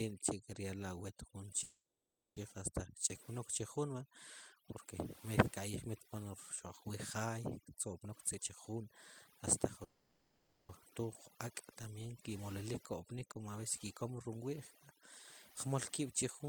chi' kirya'la' veulta chiqij hasta kch'kpinok chij jun verdad porque mit kayiij wurxojowil jay ktzopnpk tz'i' chin jun hasta ju toj ak' ki' mololik kopnik com a veces ki'com rum wii'j kmolkib' chij jun